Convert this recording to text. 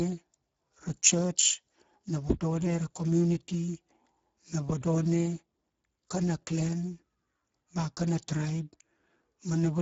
ra church, na vadone ra community, na vadone kana clan ba kana tribe, ma na